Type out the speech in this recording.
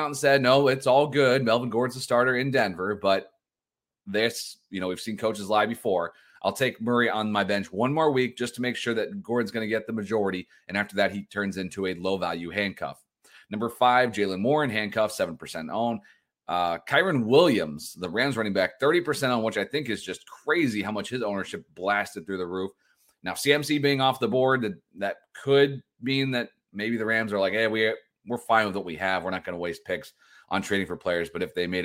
out and said, no, it's all good. Melvin Gordon's a starter in Denver, but this, you know, we've seen coaches lie before. I'll take Murray on my bench one more week just to make sure that Gordon's going to get the majority. And after that, he turns into a low value handcuff. Number five, Jalen Moore in handcuff, 7% own. Uh, Kyren Williams, the Rams running back, 30% on, which I think is just crazy how much his ownership blasted through the roof. Now, CMC being off the board, that, that could mean that maybe the Rams are like, hey, we we're fine with what we have. We're not going to waste picks on trading for players. But if they made